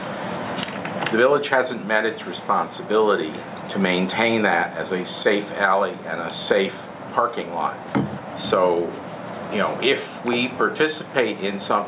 The village hasn't met its responsibility to maintain that as a safe alley and a safe parking lot. So, you know, if we participate in something